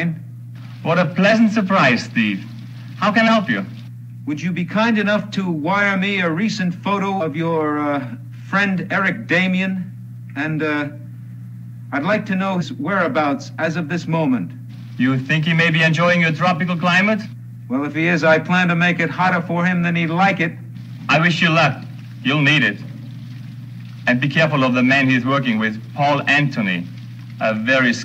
What a pleasant surprise, Steve. How can help you? Would you be kind enough to wire me a recent photo of your uh, friend Eric Damien? And uh, I'd like to know his whereabouts as of this moment. You think he may be enjoying your tropical climate? Well, if he is, I plan to make it hotter for him than he'd like it. I wish you luck. You'll need it. And be careful of the man he's working with, Paul Anthony, a very